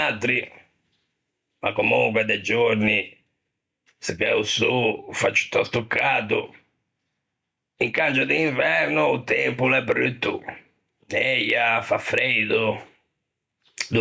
niatri, ma comonque de giorni, se gh'é sô fa ciutòsto cado, incangio d'inverno o tempo l'é brutto, neia, fa freido, do